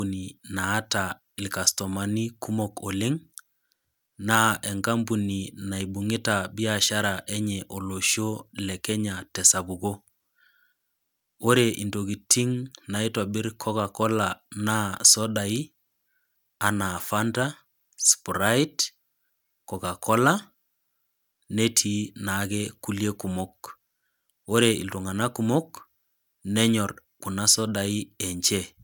naata ilkastomani kumok oleng', naa enkampuni naibung'ita biashara enye olosho le Kenya te esapuko. Ore intokitin naitobir CocaCola naa isodai, anaa Fanta, Sprite, CocaCola, netii naake kulie kumok. Ore iltung'anak kumok, nenyor kuna sodai enche,